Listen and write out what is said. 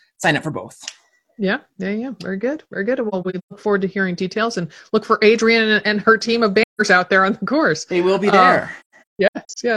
sign up for both. Yeah, yeah, yeah. Very good. Very good. Well, we look forward to hearing details and look for Adrienne and her team of BAMRs out there on the course. They will be um, there. Uh, yes,